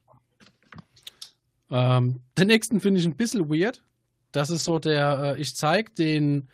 Ähm, den nächsten finde ich ein bisschen weird. Das ist so der, äh, ich zeige den,